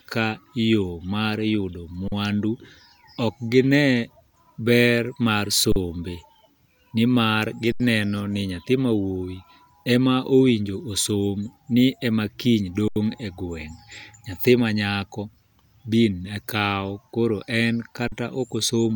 yo mar yudo mwandu, ok gine ber mar sombe. Nimar gineno ni nyathi ma wuowi, ema owinjo osom ni ema kiny dong' e gweng'. Nyathi ma nyako, bin ne kawo koro en kata ok osomo